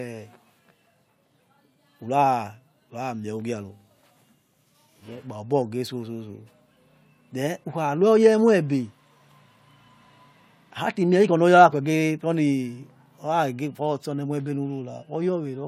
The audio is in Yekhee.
iramie wi ugie aro ikpa obo ogeso soso than uraroya emoi be aratimie ikhonoya rakhege faosa onu emoibe nu rura oya owe